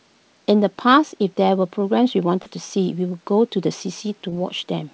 in the past if there were programmes we wanted to see we would go to the C C to watch them